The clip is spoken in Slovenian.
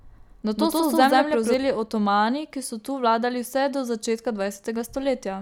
Nato so ozemlje prevzeli Otomani, ki so tu vladali vse do začetka dvajsetega stoletja.